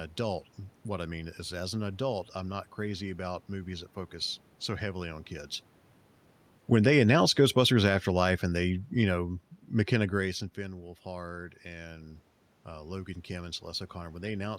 adult. What I mean is, as an adult, I'm not crazy about movies that focus so heavily on kids. When they announced Ghostbusters Afterlife, and they, you know, McKenna Grace and Finn Wolfhard and uh, Logan Kim and Celeste O'Connor, when they announced